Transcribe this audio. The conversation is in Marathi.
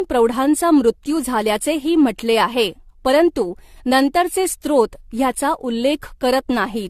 प्रौढांचा मृत्यू झाल्याचेही म्हटले आहे, परंतु नंतरचे स्त्रोत ह्याचा उल्लेख करत नाहीत.